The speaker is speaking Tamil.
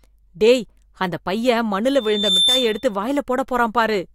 டேய், அந்த பையன் மண்ணுல விழுந்த மிட்டாய எடுத்து வாயில போட போறான் பாரு.